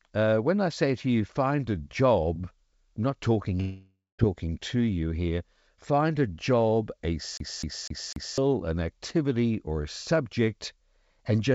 Uh, when I say to you, find a job, I'm not talking talking to you here. Find a job, a skill, an activity, or a subject – and